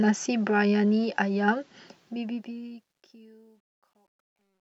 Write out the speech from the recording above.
Nasi Briyani Ayam B B Q Cockle and